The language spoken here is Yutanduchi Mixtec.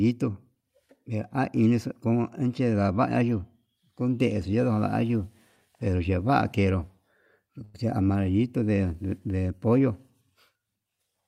nde an inixu koni yavayuu kundexu yundu vayo'o ndeyo ndeva'a kenró de amarillito de pollo.